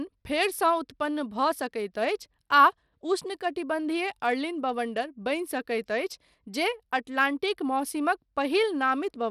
फेरसँ उतपन्न भऽ सकैत अछि आ उष्णकटिबन्धीय अर्लीन बवण्डर बनि सकैत अछि जे अटलान्टिक मौसिमक पहिल नामित